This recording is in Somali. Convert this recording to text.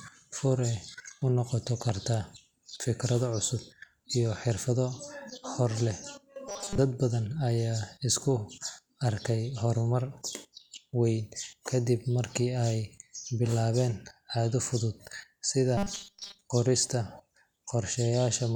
furi unoqon karta fikradho cusub ama xirfadho horleh. Dadbadhan ayaa iskuarkey hormar weyn kadib markiey bilaaben caadho fudhud sidha qorista qorsha yaasha